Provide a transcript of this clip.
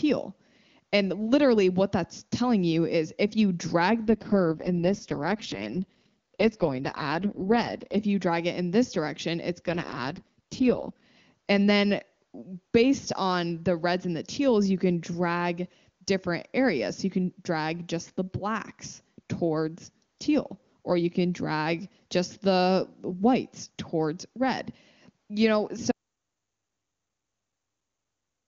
teal and literally, what that's telling you is if you drag the curve in this direction, it's going to add red. If you drag it in this direction, it's going to add teal. And then, based on the reds and the teals, you can drag different areas. So you can drag just the blacks towards teal, or you can drag just the whites towards red. You know, so